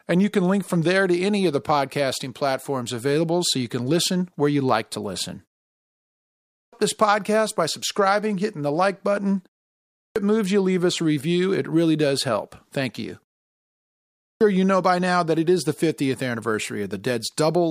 and you can link from there to any of the podcasting platforms available so you can listen where you like to listen. help this podcast by subscribing, hitting the like button. the moves you, leave us a review. It really does help. Thank you. sure you know by now that it is the 50th anniversary of the Dead's double